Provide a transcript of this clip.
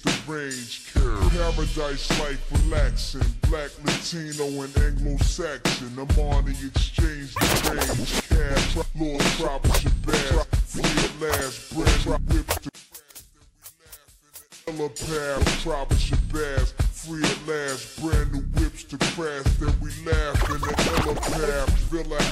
the range care. Paradise life relaxing. Black, Latino, and Anglo-Saxon. I'm on the exchange, the range care. Lord, props your bad. Real lash, brand whips to crash, then we laugh in the illa path. Trouble Shabazz, free at last, brand new whips to crash, then we laugh in the illa path. Villa